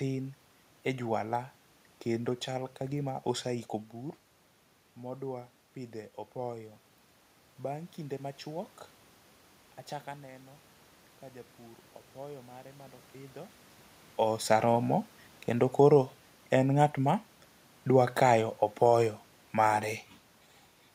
matin e jwala kendo chal kagima oseiko bur modwa pidhe opoyo . Bang' kinde machwok achak aneno ka japur apoyo mare manopidho oseromo kendo en ng'at madwa kayo opoyo mare.